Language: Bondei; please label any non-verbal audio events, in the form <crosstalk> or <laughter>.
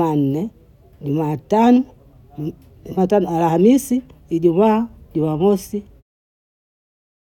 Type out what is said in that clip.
jumanne, jumatanu, <hesitation> jumatano, alhamisi, ijumaa, jumamosi,